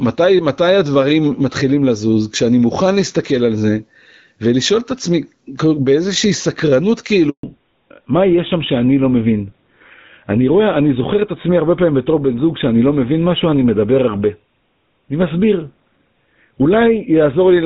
ומתי הדברים מתחילים לזוז? כשאני מוכן להסתכל על זה ולשאול את עצמי באיזושהי סקרנות כאילו, מה יהיה שם שאני לא מבין? אני רואה, אני זוכר את עצמי הרבה פעמים בתור בן זוג, כשאני לא מבין משהו אני מדבר הרבה. אני מסביר. אולי יעזור לי